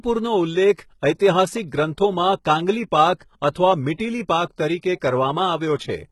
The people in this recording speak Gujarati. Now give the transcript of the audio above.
મણિપુરનો ઉલ્લેખ ઐતિહાસિક ગ્રંથોમાં કાંગલીપાક અથવા મીટીલીપાક તરીકે કરવામાં આવ્યો છે.